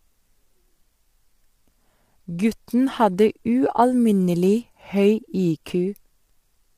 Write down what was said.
Gutten hadde ualminnelig høy IQ.